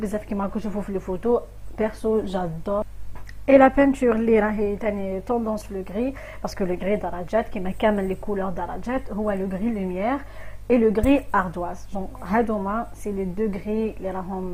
des affiches qui je trouve les photos perso j'adore et la peinture اللي a une tendance le gris parce que le gris qui qui كامل les couleurs d'arajet هو le gris lumière et le gris ardoise donc Hadoma, c'est les deux gris les راهم